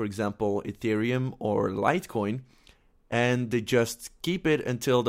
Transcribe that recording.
example, Ethereum or Litecoin, and they just keep it until the